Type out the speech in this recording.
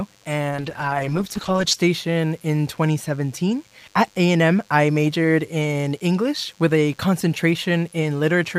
and I moved to College Station in 2017. At A&M, I majored in English with a concentration in literature